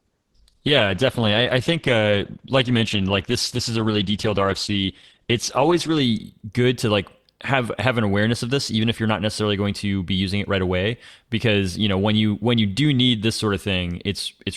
Yeah, definitely. I, I think, uh, like you mentioned, like this this is a really detailed RFC. It's always really good to like have have an awareness of this even if you're not necessarily going to be using it right away because you know when you when you do need this sort of thing it's it's